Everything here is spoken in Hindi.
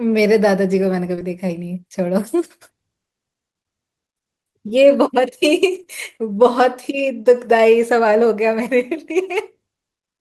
मेरे दादाजी को मैंने कभी देखा ही नहीं छोड़ो ये बहुत ही बहुत ही दुखदाई सवाल हो गया मेरे लिए